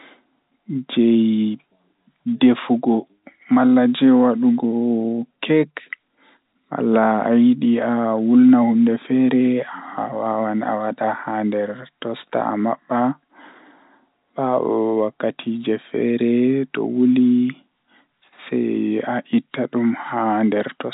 njiddaade fiyaangu. Ko laawol ngal, rewɓe hoore nder fiyaangu, rewɓe fayi sabu fiyaangu fiyaangu sabu. O taara nder fiyaangu ngal e njiddaade sabu. O fiyaangu, o njiddaade e njamaaji ngal, sabu hoore